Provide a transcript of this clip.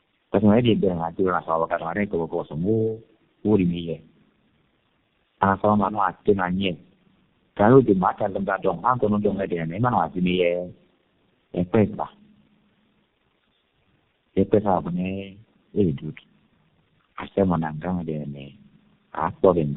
dasam ẹrẹ ẹbi ẹgbẹghẹ nwẹ adoro ni asom sbọ ga dong arẹ gọbọ-gọbọ ọsọm wa urimi yẹasọm abö ma anọng aton anyi yẹ. Gayẹ odoma ato adadɨm ga dong ba agọnọ dọng nwe dẹnẹnẹ ẹmo anọng azimi yẹ ẹpe ẹzɨna, yẹ ẹkpẹ ezɨba Agwagune edod assẹ mo nang gamge denene akpe ọvẹn